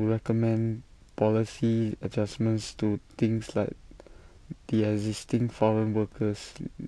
recommend policy adjustments to things like the existing foreign worker